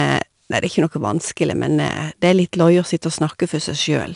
Nei, det er ikke noe vanskelig, men det er litt løye å sitte og snakke for seg sjøl.